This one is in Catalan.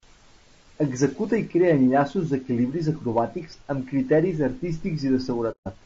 Executa i crea enllaços d'equilibris acrobàtics amb criteris artístics i de seguretat.